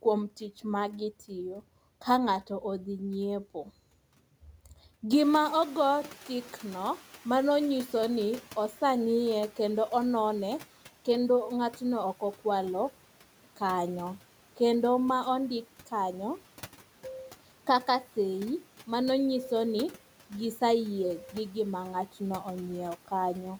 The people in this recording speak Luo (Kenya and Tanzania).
kuom tich ma gitiyo, ka ngáto odhi nyiepo. Gima ogo tick no, mano nyiso ni osengíye kendo onone kendo ngátno ok okwalo kanyo. Kendo ma ondik kanyo kaka seyi, mano nyiso ni giseyie gi gima ngátno onyiewo kanyo.